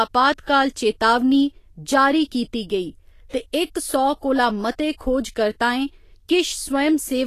अपातकाल चेतावनी जारी कीती गेई, ते इक सौ कोला मते खोजकर्ताएं, किश स्वयंसेवकें,